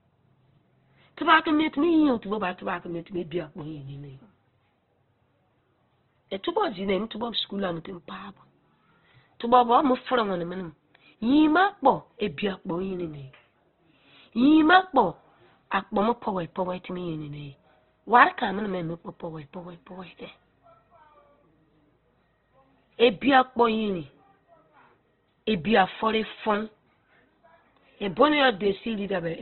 Tebra ke mien timi yein tubo ba bebra ke mien timi ebi akpo yerin mene. Etubo zide ene tubo me schoola mu timi pai, tubo bo me fere wene me, yein ma kpo ebi akpo yerine. Yein ma kpo, akpo me puwei puwei timi yerine, ware ka mene mi kpo, puwei, puwei ke yerine ebi akpo yerin, ebiafore fun ebonu you do seride be